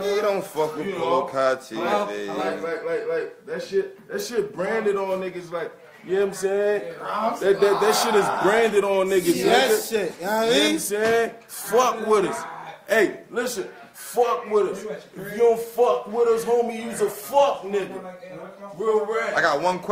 Nigga, don't fuck with you know, Conti, like, like, like, like, that shit. That shit branded on niggas like. You know what I'm saying? That, that, that shit is branded on niggas. nigga. That shit. You know what I'm saying? Fuck with us. Hey, listen, fuck with us. If you don't fuck with us, homie, you's a fuck nigga. Real rap. I got one